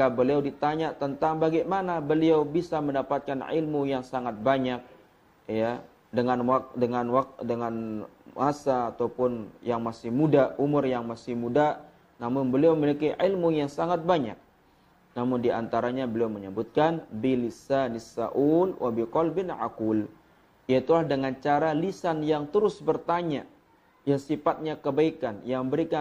beliau ditanya tentang bagaimana beliau bisa mendapatkan ilmu yang sangat banyak ya dengan wak, dengan wak, dengan masa ataupun yang masih muda umur yang masih muda namun beliau memiliki ilmu yang sangat banyak namun di antaranya beliau menyebutkan bilisanis saul wa biqalbin aqul yaitulah dengan cara lisan yang terus bertanya yang sifatnya kebaikan yang memberikan